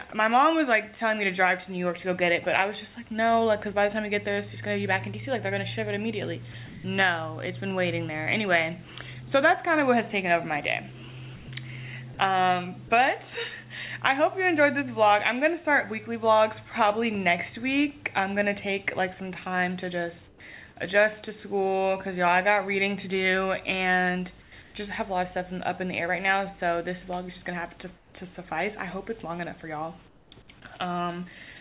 My mom was like telling me to drive to New York to go get it, but I was just like, no, like, cause by the time we get there, it's just gonna be back in DC. Like they're gonna ship it immediately. No, it's been waiting there. Anyway, so that's kind of what has taken over my day. Um, but I hope you enjoyed this vlog. I'm gonna start weekly vlogs probably next week. I'm gonna take like some time to just adjust to school because y'all I got reading to do and just have a lot of stuff in, up in the air right now. So this vlog is just gonna have to, to suffice. I hope it's long enough for y'all. Um,